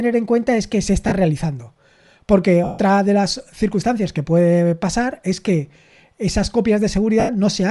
tener en cuenta es que se está realizando. Porque otra de las circunstancias que puede pasar es que esas copias de seguridad no se